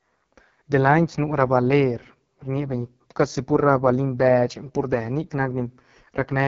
de lain nu ra baler rni beñ casi pur ra balin beche pur dee nic nac ni rac ne